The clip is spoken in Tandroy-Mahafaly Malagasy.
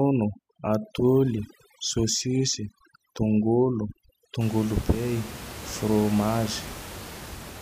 atoly, sôsisy, tongolo, tongolo bey, frômagy.